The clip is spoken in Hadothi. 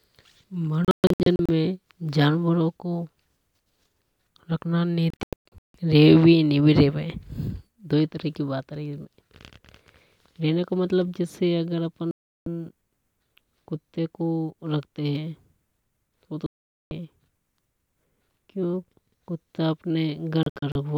मनोरंजन में जानवरों को रखना नैतिक रेवे भी है नि भी रेवे दोय तरह की बात है। रहने का मतलब जैसे हम कुक्ते को रखते हे वो तो है क्यो क्योंकि कुत्ता अपने घर की